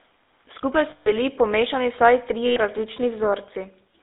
Skupaj bili pomešani vsaj trije različni vzorci.